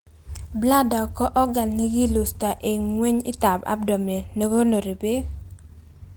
bladder ko organ nekilusto en ngweny itab abdomen nekonori beek